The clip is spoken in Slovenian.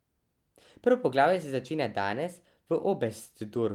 Prvo poglavje se začenja danes v Obestdorfu.